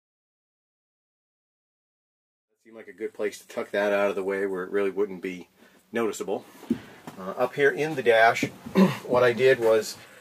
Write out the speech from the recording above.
there and, and see what's going on. so that seemed like a good place to tuck that out of the way where it really wouldn't be noticeable. up here in the dash, what I did was